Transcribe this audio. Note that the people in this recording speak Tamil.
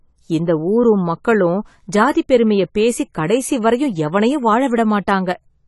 இந்த ஊரும் மக்களும் சாதிப் பெருமையை பேசி கடைசி வரையும் எவனையும் வாழ விட மாட்டாங்க.